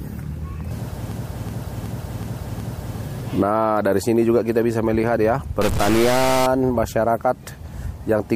Nah, dari sini juga kita bisa melihat ya pertanian masyarakat yang